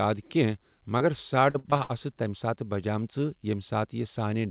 یاد کینٛہہ مگر سا ساڑٕ باہہ آسہٕ تمہِ ساتہٕ بَجیمژٕ ییٚمہِ ساتہٕ یہِ سانہِ